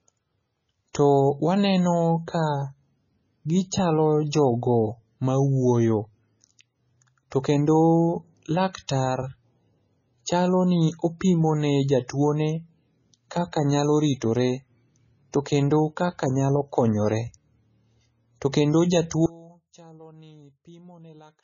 To waneno ka gichalo jogo mawuoyo, to kendo laktar chaloni opimone jatuwone kaka nyalo ritore, to kendo kaka nyalo konyore, to kendo jatuwo